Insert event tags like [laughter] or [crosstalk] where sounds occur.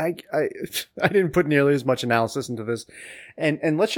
I, [laughs] I didn't put nearly as much analysis into this, and and let's